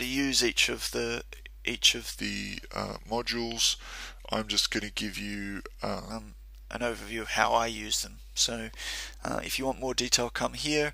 to use each of the each of the uh, modules. I'm just going to give you um, an overview of how I use them. So, uh, if you want more detail, come here,